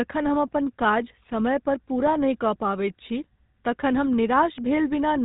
जखन हम अपन काज समय पर पूरा नहि कऽ पबैत छी तखन हम निराश भेल बिना